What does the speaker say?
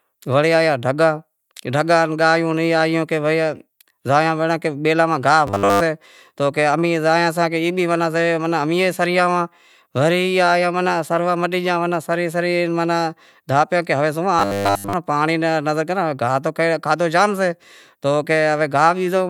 وڑے آیا ڈھگا، ڈھگا گائیوں ای آیوں کہ بھیا زائاں پرہا بیلاں ماہ گاہ بھلو سے تو کہے امیں زایاسیں تو ای بھی، کہ امیں بھی سری آواں، سری آیا ماناں سروا مٹی گیا ماناں سری سری دھاپیا ماناں ہے زوئوں آسے پاسے ناں بھینڑاں پانڑی ناں نظر کراں گاہ تاں کھادہو زام شے تو کہے گاہ بیزو